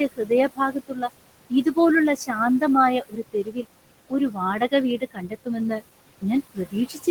ഹൃദയഭാഗത്തുള്ള ഇതുപോലുള്ള ശാന്തമായ ഒരു തെരുവിൽ ഒരു വാടക വീട് കണ്ടെത്തുമെന്ന് ഞാൻ പ്രതീക്ഷിച്ചിരുന്നില്ല.